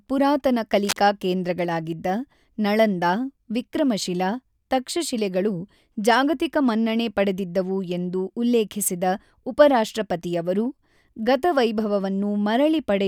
ಪುರಾತನ ಕಲಿಕಾ ಕೇಂದ್ರಗಳಾಗಿದ್ದ ನಳಂದಾ, ವಿಕ್ರಮಶಿಲಾ, ತಕ್ಷಶಿಲೆಗಳು ಜಾಗತಿಕ ಮನ್ನಣೆ ಪಡೆದಿದ್ದವು ಎಂದು ಉಲ್ಲೇಖಿಸಿದ ಉಪ ರಾಷ್ಟ್ರಪತಿಯವರು, ಗತ ವೈಭವವನ್ನು ಮರಳಿ